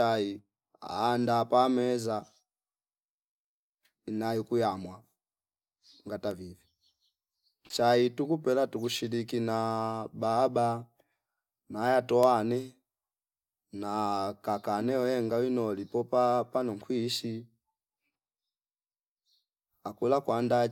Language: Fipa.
kachai anda pa meza nayo kuyama ngata vivi chai tukupela tuku shiriki na baba mayatoa ani na kakane weenga uwini noli popa pano kwi ishi akwela kwanda